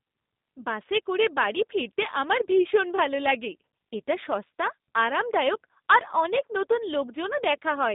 বাসে করে বাড়ি ফিরতে আমার ভীষণ ভালো লাগে। এটা সস্তা, আরামদায়ক আর অনেক নতুন লোকজনও দেখা হয়।